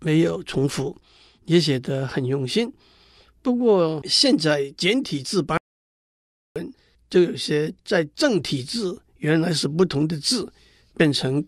没有重复。也写得很用心，不过现在简体字版文，就有些在正体字原来是不同的字，变成